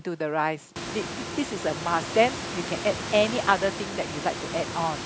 into the rice this this is a must then you can add any other thing that you like to add on